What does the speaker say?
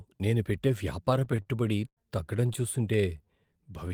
నేను పెట్టే వ్యాపార పెట్టుబడి తగ్గడం చూస్తుంటే